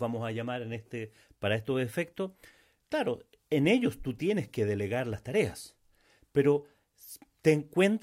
vamos a llamar en este, para estos efectos, claro, en ellos tú tienes que delegar las tareas, pero te encuentras,